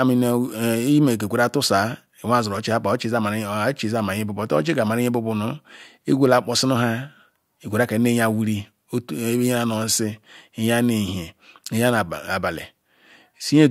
arm ineh gweru-a tusa ochi chi zo mara iji ibu ozamaru nye ji bu buna ineh nya ni osisi- nye ne- ehi hie nye nu abali isi nyeduru-